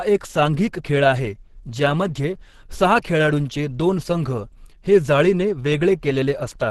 एक सांघिक खेळ आहे ज्यामध्ये सहा खेळाडूंचे दोन संघ हे जाळीने वेगळे केलेले असतात.